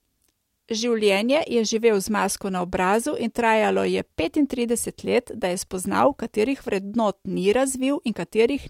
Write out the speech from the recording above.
Življenje je živel z masko na obrazu in trajalo je petintrideset let, da je spoznal, katerih vrednot ni razvil in katerih